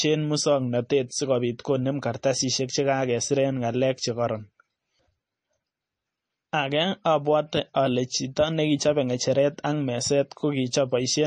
muswoknotet sikopit konem kartasishek chekakesiren ngalek chekoron ,agee obwote ole chito nekichope ngecheret ak meset kokichop boishet